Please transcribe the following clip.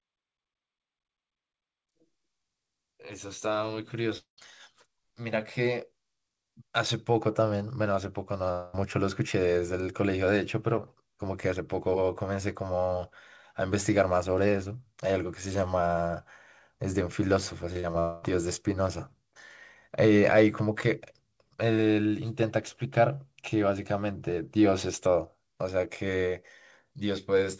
Eso está muy curioso. Mira que hace poco también, bueno, hace poco no, hace mucho lo escuché desde el colegio, de hecho, pero como que hace poco comencé como a investigar más sobre eso. Hay algo que se llama, es de un filósofo, se llama Dios de Spinoza. Eh, ahí como que él intenta explicar que básicamente Dios es todo. O sea que Dios puede